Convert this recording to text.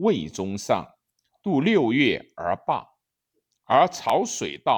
魏中上，度六月而罢，而潮水